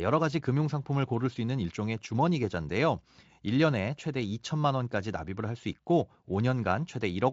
여러 가지 금융 상품을 고를 수 있는 일종의 주머니 계좌인데요. 1년에 최대 2천만 원까지 납입을 할 수 있고 5년간 최대 1억